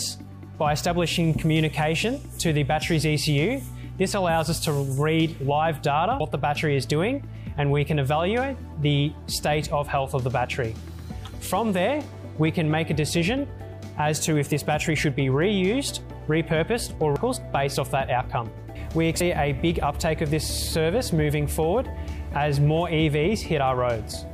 by establishing communication to the battery's ECU. This allows us to read live data what the battery is doing and we can evaluate the state of health of the battery. From there, we can make a decision as to if this battery should be reused, repurposed, or recycled based off that outcome. We expect see a big uptake of this service moving forward as more EVs hit our roads.